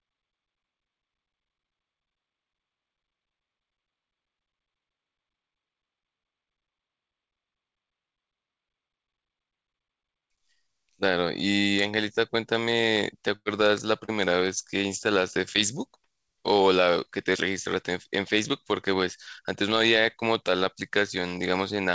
Claro. Y Angelita, cuéntame, ¿te acuerdas la primera vez que instalaste Facebook o la que te registraste en, en Facebook? Porque pues antes no había como tal la aplicación, digamos en